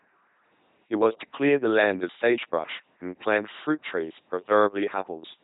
He was to clear the land of sagebrush and plant fruit trees, preferably apples.